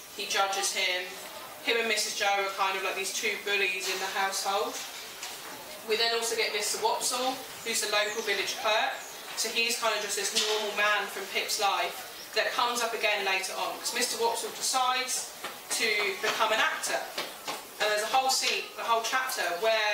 he judges him. Him and Mrs Joe are kind of like these two bullies in the household. We then also get Mr. Wopsle, who's the local village clerk. So he's kind of just this normal man from Pip's life that comes up again later on. Because Mr. Wopsle decides to become an actor. And there's a whole scene, a whole chapter where